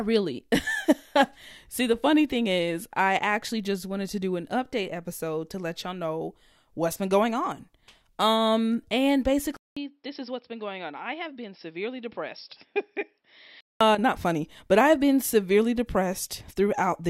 really. See, the funny thing is, I actually just wanted to do an update episode to let y'all know what's been going on. Um, and basically, this is what's been going on. I have been severely depressed. Uh, not funny, but I've been severely depressed throughout